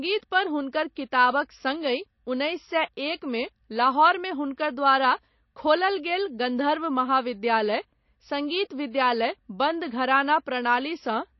सङ्गीत पर हुनकर किताबक सङ्गहि उन्नैस सए एक मे लाहौरमे हुनकर द्वारा खोलल गेल गन्धर्व महाविद्यालय सङ्गीत विद्यालय बन्द घराना प्रणालीसँ